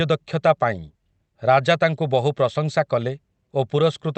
କାର୍ଯ୍ୟଦକ୍ଷତା ପାଇଁ, ରାଜା ତାଙ୍କୁ ବହୁ ପ୍ରଶଂସା କଲେ, ଓ ପୁରସ୍କୃତ